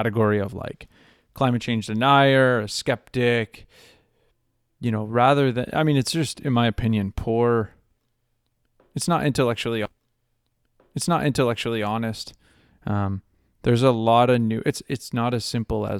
category of like climate change denier, a skeptic. You know, rather than I mean, it's just in my opinion poor. It's not intellectually honest. Um, there's a lot of new. It's it's not as simple as